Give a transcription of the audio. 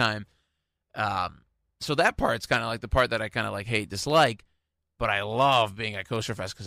time. Um, so that part's kind of like the part that I kind of like hate dislike but I love being at Kosher Fest because